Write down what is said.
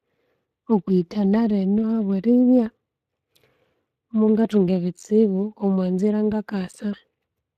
okwihindana lino ahabweribya mungathunga ebitsibu omwo nzira nga kasa.